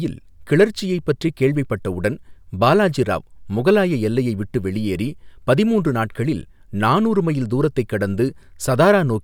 கிளர்ச்சியைப் பற்றி கேள்விப்பட்டவுடன், பாலாஜி ராவ் முகலாய எல்லையை விட்டு வெளியேறி, பதிமூன்று நாட்களில் நானூறு மைல் தூரத்தை கடந்து சதாரா